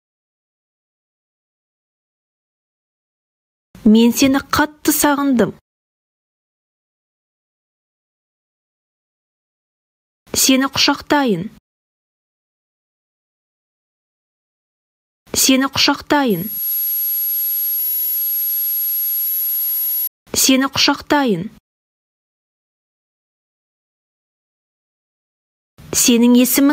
мен сені қатты сағындым сені құшақтайын сені құшақтайын сені құшақтайын сенің есімің